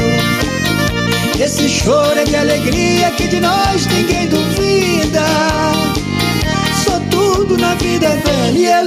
esse choro é de alegria que de nós ninguém duvida. Sou tudo na vida dela é e ela